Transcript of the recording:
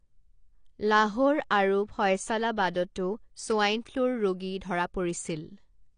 লাহোৰ আৰু ফয়ছালাবাদতো ছোৱাইন ফ্লুৰ ৰোগী ধৰা পৰিছিল।